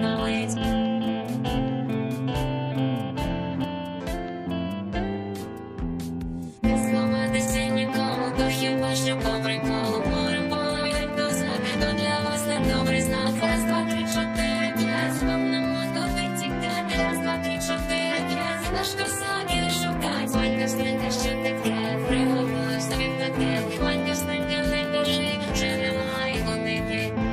розмалить. Наш красивый